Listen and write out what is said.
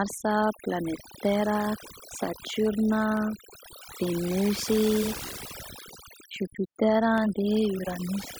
marsa, planety terra, saturne a, venus, jupiter a, de uranus,